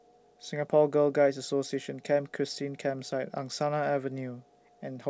Singapore Girl Guides Association Camp Christine Campsite Angsana Avenue and